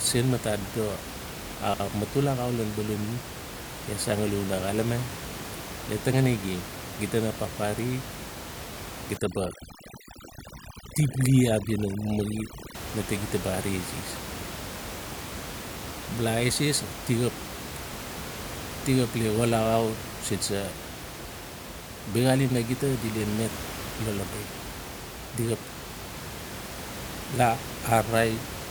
sen mat adodo amatul axau lan balan iu, iaa san ngali una xalame le tanginai gem gita na papare gita ba topli abia no mamaet nate gita ba aare eses. Bala eses ti xap ti xap le xol axau sin sa? Biaxal ina gita di le met lolobet. Di xap la ararai